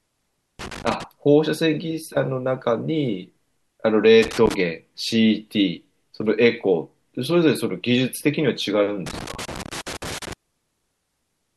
あ、放射線技師さんの中に、あの、レントゲン、CT、そのエコー、それぞれその技術的には違うんですか